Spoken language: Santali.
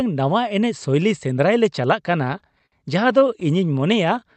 ᱱᱟᱣᱟ ᱮᱱᱮᱡ ᱥᱳᱭᱞᱤ ᱥᱮᱸᱫᱨᱟᱭ ᱞᱮ ᱪᱟᱞᱟᱜ ᱠᱟᱱᱟ ᱡᱟᱦᱟᱸ ᱫᱚ ᱤᱧᱤᱧ ᱢᱚᱱᱮᱭᱟ